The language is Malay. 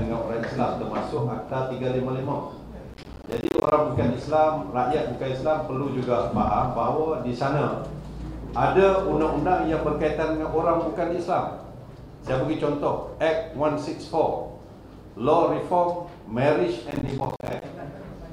dengan orang Islam termasuk Akta 355 jadi orang bukan Islam, rakyat bukan Islam perlu juga faham bahawa di sana ada undang-undang yang berkaitan dengan orang bukan Islam. Saya bagi contoh Act 164 Law Reform Marriage and Divorce Act.